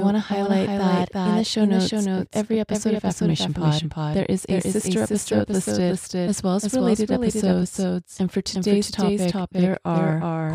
I want to highlight that in the show notes of every episode of Affirmation Pod, there is a sister episode listed as well as related episodes. And for today's topic, there are